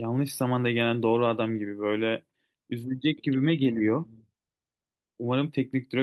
yanlış zamanda gelen doğru adam gibi böyle üzülecek gibime geliyor. Umarım teknik